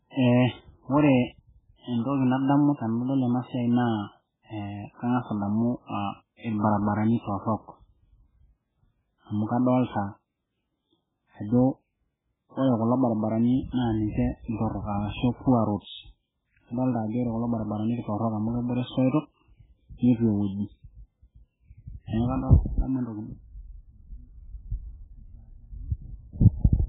eh, ore entoki nadamu tenadol enasiai naa kang'as adamu uh, irbaribarani torrok amu kadolta ajo ore kulo baribarani naa ninche iltorrok ashu poor roads adolta ajo ore kulo baribarani kitorrok amu kebore isoitok nitu ewoji neeku kadamu entoki.